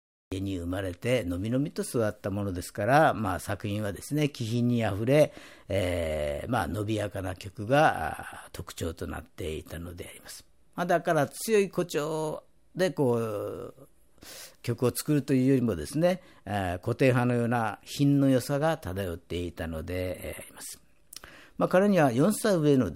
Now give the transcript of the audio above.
家に生まれてのびのびと育ったものですから、まあ、作品はですね気品にあふれ、えー、まあ、伸びやかな曲が特徴となっていたのであります。まあ、だから強い誇張でこう曲を作るというよりもですね、えー、固定派のような品の良さが漂っていたのであります。まあ、彼には4歳上の